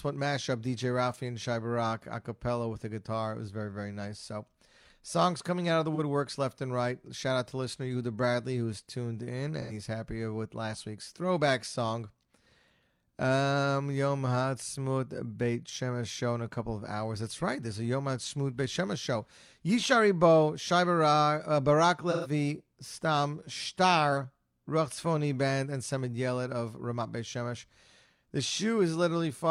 mashup, DJ Rafi and Shai Barak, a cappella with a guitar. It was very, very nice. So, songs coming out of the woodworks left and right. Shout out to listener Yuda Bradley, who's tuned in, and he's happy with last week's throwback song. Um, Yom Ha'atzmaut Beit Shemesh show in a couple of hours. That's right. There's a Yom Ha'atzmaut Beit Shemesh show. Yishai Ribo, Shai Barak, uh, Barak Levi, Stam, Shtar, Ruchtzfoni band, and Samid Yelet of Ramat Beit Shemesh. The shoe is literally